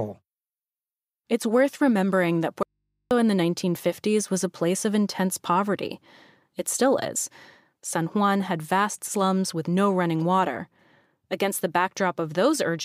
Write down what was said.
It's worth remembering that Puerto in the 1950s was a place of intense poverty. It still is. San Juan had vast slums with no running water. Against the backdrop of those urgent